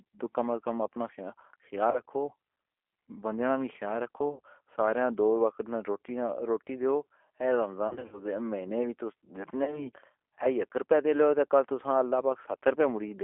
توں کما کم اپنا خیال، خیال رکھو۔ بندے نا وی خیال رکھو۔ سارے دور وقت نے روٹی نے روٹی دو۔ اے رمضان نے روزے، مہینے وی دوسرے آئی کر پے دے لو اتے کل توں اللہ پاک ستّرو روپے مرید